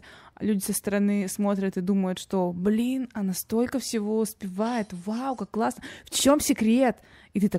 Люди со стороны смотрят и думают, что, блин, она столько всего успевает, вау, как классно, в чем секрет? И ты